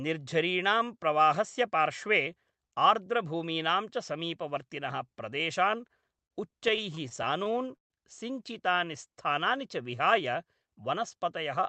निर्झरीणां प्रवाहस्य पार्श्वे, आर्द्रभूमीनां च समीपवर्तिनः प्रदेशान्, उच्चैः सानून्, सिञ्चितानि स्थानानि च विहाय वनस्पतयः